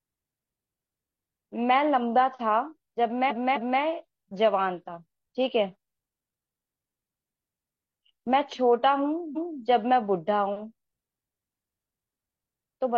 मैं लंबा था जब मैं जवान था ठीक है मैं छोटा हूँ जब मैं बुढ़ा हूँ तो